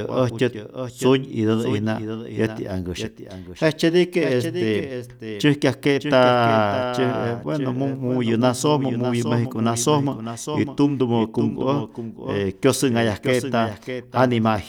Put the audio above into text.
wa'kutyä äjtyät suny itätä'ijna yäki'anhkäsye, jejtzyetike este tzyäjkyajke't tzyäj e bueno mumupä yä nasojmä mumu yä mejiko nasojmä y tumtumäpä kumku'oj e kyosä'nhajyajke'ta